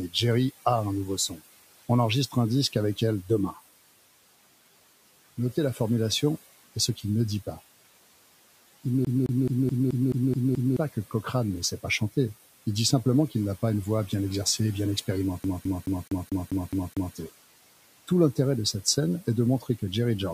et Jerry a un nouveau son. On enregistre un disque avec elle demain. Notez la formulation et ce qu'il ne dit pas. Il ne pas que Cochrane ne sait pas chanter, il dit simplement qu'il n'a pas une voix bien exercée, bien expérimentée. Tout l'intérêt de cette scène est de montrer que Jerry